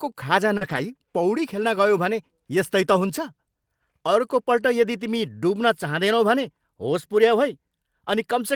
खाजा नखाई पौडी खेल्न गयौ भने यस्तै त हुन्छ। अर्कोपल्ट यदि तिमी डुब्न चाहँदैनौ भने होस पुऱ्याऊ है अनि कमसेकम